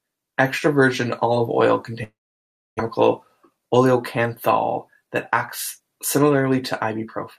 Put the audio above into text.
Extra-virgin olive oil contains chemical oleocanthal that acts similarly to ibuprofen.